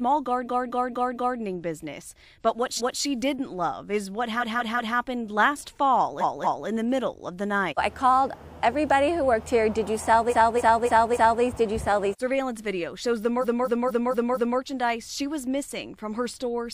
small gardening business, but what she didn't love is what happened last fall in the middle of the night. I called everybody who worked here, did you sell these? Did you sell these? Surveillance video shows the merchandise she was missing from her store,